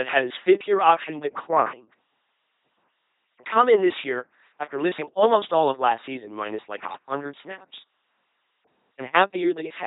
that had his fifth year option declined, come in this year after missing almost all of last season, minus like 100 snaps, and have the year that he's